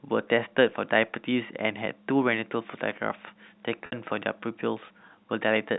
were tested for diabetes and had two retinal photograph taken for their pupils were dilated